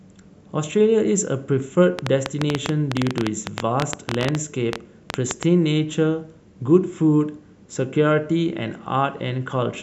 Australia is a preferred destination due to its vast landscape pristine nature good food security and art and culture